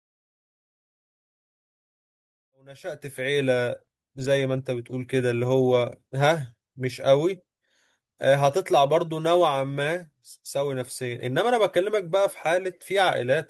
آه، فانت لو نشأت في عيلة زي ما انت بتقول كده اللي هو ها مش قوي آه، هتطلع برضو نوعا ما سوي نفسيا انما انا بكلمك بقى في حالة في عائلات